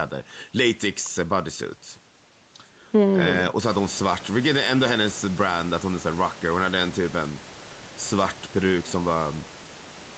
läder, latex bodysuit. Mm. Eh, och så hade hon svart, vilket är ändå hennes brand, att hon är så rocker. Hon hade en typ en svart peruk som var,